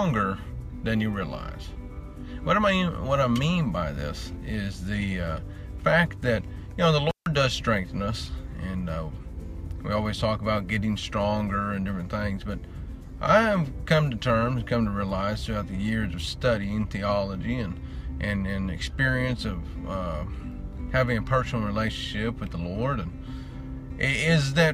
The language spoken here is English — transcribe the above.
than you realize. What am I? What I mean by this is the uh, fact that you know the Lord does strengthen us, and uh, we always talk about getting stronger and different things, but I have come to terms, come to realize throughout the years of studying theology and and, and experience of uh, having a personal relationship with the Lord, and is that